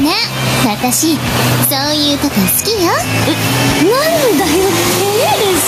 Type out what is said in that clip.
ね私そういうとこ好きよなんだよ見える